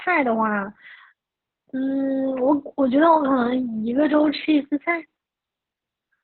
菜的话，嗯，我我觉得我可能一个周吃一次菜，